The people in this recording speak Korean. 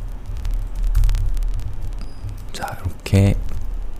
자, 이렇게